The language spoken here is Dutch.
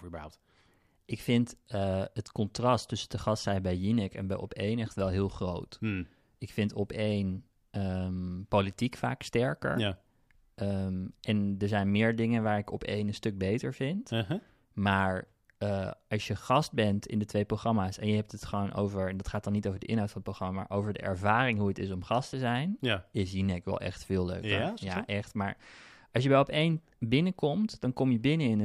überhaupt? Ik vind het contrast tussen te gast zijn bij Jinek en bij op 1 echt wel heel groot. Hmm. Ik vind op 1 ehm, politiek vaak sterker. Ja Ehm, en er zijn meer dingen waar ik op één een stuk beter vind. Uh-huh. Maar eh, als je gast bent in de twee programma's en je hebt het gewoon over, en dat gaat dan niet over de inhoud van het programma, maar over de ervaring hoe het is om gast te zijn, is Jinek wel echt veel leuker. Ja, ja echt. Maar als je bij op één binnenkomt, dan kom je binnen in een